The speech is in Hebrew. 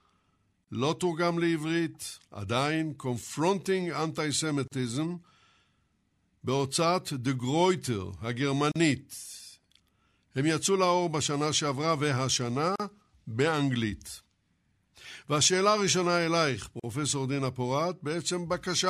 לא תורגם לעברית, עדיין, Confronting Antisemitism, semitism בהוצאת דה גרויטר הגרמנית. הם יצאו לאור בשנה שעברה והשנה באנגלית. והשאלה הראשונה אלייך, פרופסור דינה פורת, בעצם בקשה,